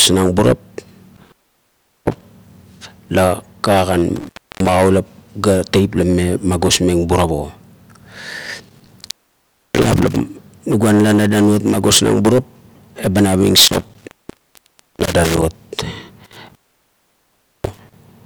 magosmeng burap la kagagan magaulap ga teip la mama magosmeng burap o. nugua nala na danuot magosnang burap, eba naving sop ba